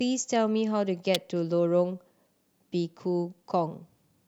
please tell me how to get to Lorong Bekukong